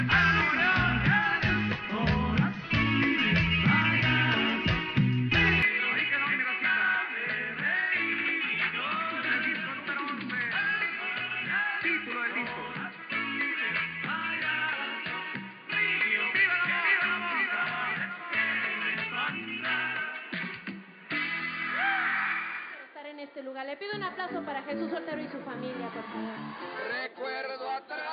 título del disco. estar en este lugar. Le pido un aplauso para Jesús Soltero y su familia, por favor. Recuerdo a